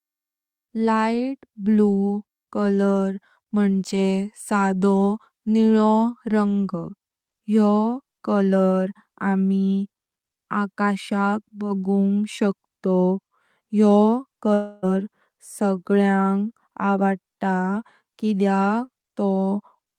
Light blue colour मुञे साडो निलो रंग। यो रंग आणी आकाशाक बाघुंग शकतोव। यो रंग सगळ्यांग आवडता कित्याक तो